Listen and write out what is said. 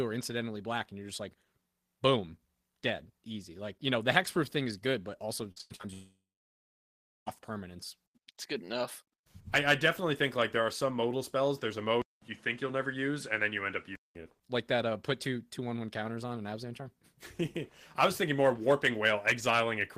or incidentally black, and you're just like, boom, dead easy. Like you know, the hexproof thing is good, but also sometimes off permanence. It's good enough. I, I definitely think like there are some modal spells. There's a mode you, you think you'll never use, and then you end up using it. Like that, uh, put two two one one counters on an Abzan charm. I was thinking more warping wail, exiling a